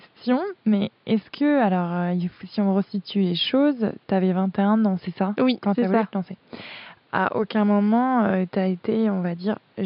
question, mais est-ce que, alors, euh, si on resitue les choses, t'avais 21 ans, c'est ça Oui, quand c'est ça. À aucun moment, euh, t'as été, on va dire,